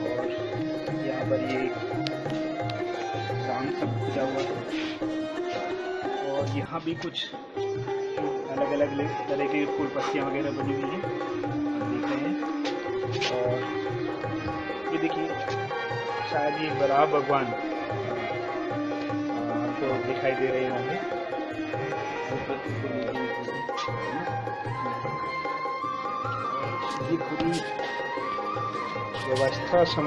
भी कुछ अलग अलग तरह के फूल पत्तियाँ वगैरह बनी हुई हैं देख रहे हैं और ये देखिए शायद ये बड़ा भगवान हाँ, तो दिखाई दे रहे होंगे ये पूरी व्यवस्था समझ